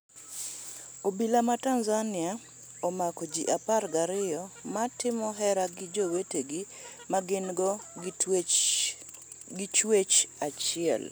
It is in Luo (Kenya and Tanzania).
Obila ma Tanzania omako ji apar gi ariyo ma timo hera gi jowetegi ma gingo gi kit chuech achie.